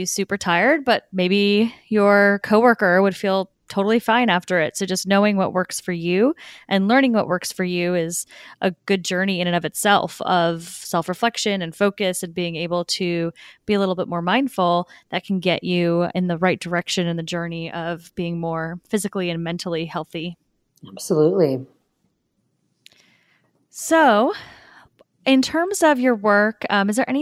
super tired, but maybe your coworker would feel totally fine after it. So just knowing what works for you and learning what works for you is a good journey in and of itself of self-reflection and focus and being able to be a little bit more mindful that can get you in the right direction in the journey of being more physically and mentally healthy. Absolutely. So, in terms of your work, um, is there